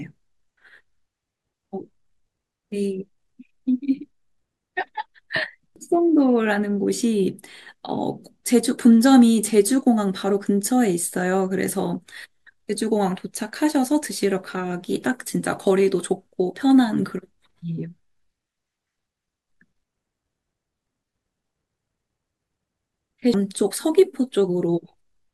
어, 네. 숙성도라는 곳이 어, 제주 본점이 제주공항 바로 근처에 있어요. 그래서 제주공항 도착하셔서 드시러 가기 딱 진짜 거리도 좁고 편한 그런 곳이에요. 남쪽 서귀포 쪽으로